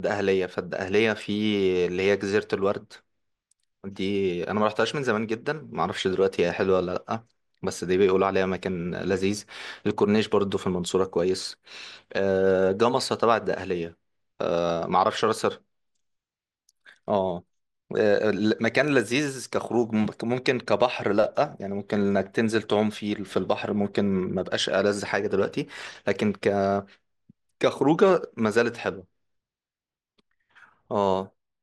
الدقهليه فالدقهليه في اللي هي جزيره الورد دي انا ما رحتهاش من زمان جدا ما اعرفش دلوقتي هي حلوه ولا لا بس دي بيقولوا عليها مكان لذيذ الكورنيش برضو في المنصوره كويس آه، جمصة تبع الدقهلية آه، معرفش راس سر- اه آه، ال- مكان لذيذ كخروج ممكن ممكن كبحر لأ يعني ممكن انك تنزل تعوم فيه في البحر ممكن ما بقاش ألذ حاجة دلوقتي لكن ك... كخروجة ما زالت حلوة اه